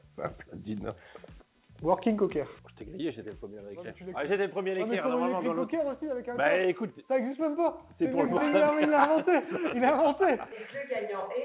c'est un Working Cocker. Je t'ai grillé, j'étais le premier à ah, j'étais le premier à l'écrire. Ah, mais comment Cocker aussi avec un Bah écoute. Ça existe même pas. C'est pour le Il l'a inventé. Il l'a inventé. Le gagnant